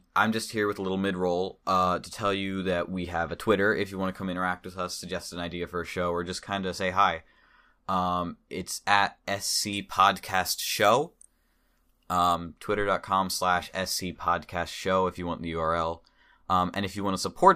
I'm just here with a little mid roll uh, to tell you that we have a Twitter if you want to come interact with us, suggest an idea for a show, or just kind of say hi. Um, it's at SC Podcast Show, um, twitter.com slash SC Podcast Show if you want the URL. Um, and if you want to support